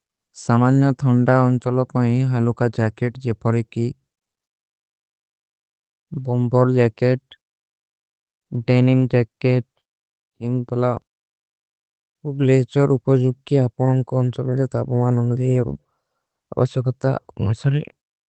ସାମାନ୍ଯ ଧନ୍ଡା ଅଂଚଲର। ପହୀଂ ହାଲୋ କା ଜାକେଟ ଜେପରେକୀ ବଂପର ଜାକେଟ ଡେନିମ ଜାକେଟ ଇଂପଲା।